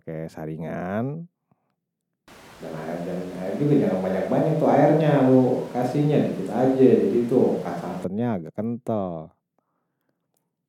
pakai saringan. Dan air juga, jangan banyak banyak tuh airnya. Lo kasihnya dikit aja, jadi tuh santennya agak kentel.